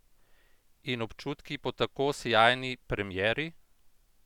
In občutki po tako sijajni premieri?